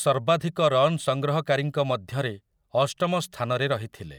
ସର୍ବାଧିକ ରନ୍ ସଂଗ୍ରହକାରୀଙ୍କ ମଧ୍ୟରେ ଅଷ୍ଟମ ସ୍ଥାନରେ ରହିଥିଲେ ।